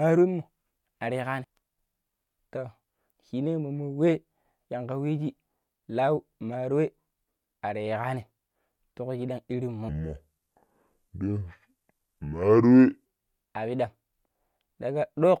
maron mo ar yikani to shine manmo wei shin ka weiji lau maro wei ari yaƙanin tuku shidam irin mommommo don maro wey apidam daga dok,